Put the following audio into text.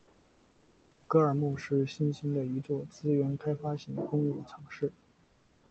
格尔木是新兴的一座资源开发型的工业城市。